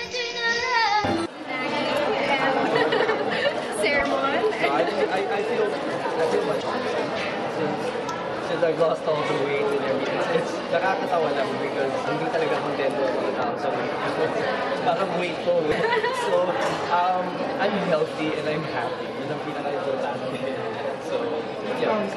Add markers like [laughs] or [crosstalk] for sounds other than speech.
Sermon? [laughs] I, I, I feel, I feel much better. I've lost all the weight and everything. It's, it's nakakatawa lang because hindi talaga kontento ang mga tao sa weight ko. Parang weight ko. So, um, I'm healthy and I'm happy. Yun ang pinaka-importante. So, yeah.